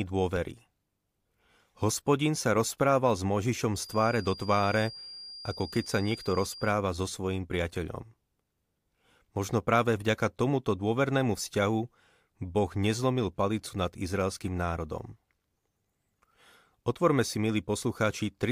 dôvery. Hospodin sa rozprával s Možišom z tváre do tváre, ako keď sa niekto rozpráva so svojím priateľom. Možno práve vďaka tomuto dôvernému vzťahu Boh nezlomil palicu nad izraelským národom. Otvorme si, milí poslucháči,